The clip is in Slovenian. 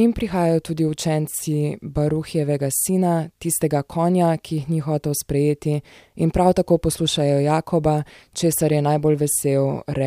njim prihajajo tudi učenci Baruhjevega sina, tistega Konja, ki jih ni hotel sprejeti, in prav tako poslušajo Jakoba, česar je najbolj vesel